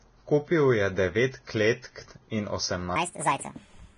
Kupil je devet kletk in osemnajst zajcev.